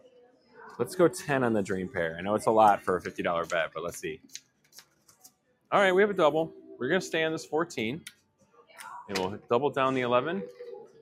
Let's go 10 on the dream pair. I know it's a lot for a $50 bet, but let's see. All right, we have a double. We're going to stay on this 14. And we'll double down the 11.